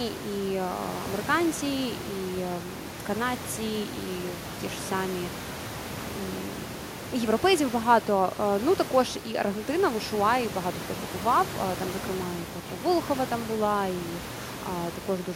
і е, американці, і ем, канадці, і ті ж самі. Європейців багато, е, ну також і Аргентина, в Ушуаї багато хто побував. Е, там, зокрема, і Петра Волхова там була, і е, також дуже